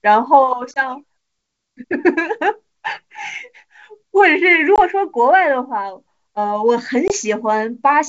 然后像，或者是如果说国外的话，呃，我很喜欢巴